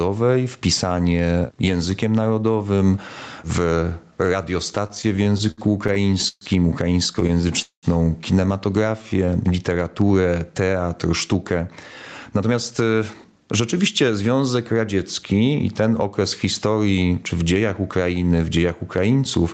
narodowej, w pisanie językiem narodowym, w radiostację w języku ukraińskim, ukraińskojęzyczną kinematografię, literaturę, teatr, sztukę. Natomiast e, Rzeczywiście Związek Radziecki i ten okres w historii, czy w dziejach Ukrainy, w dziejach Ukraińców,